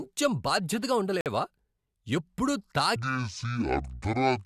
కొంచెం బాధ్యతగా ఉండ లేవా? ఎప్పుడూ తాగేసి అర్థరాత్రి